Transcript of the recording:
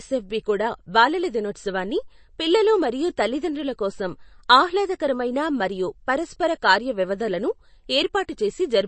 SFB కూడా బాలల దినోత్సవాన్ని, పిల్లలు మరియు తల్లిదండ్రుల కోసం ఆహ్లాదకరమైన మరియు పరస్పర కార్యవ్యవధలను ఏర్పాటు చేసి